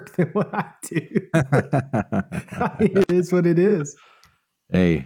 work than what I do. I mean, it is what it is. Hey,